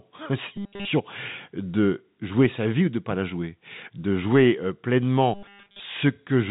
c'est une question de jouer sa vie ou de pas la jouer, de jouer euh, pleinement ce que je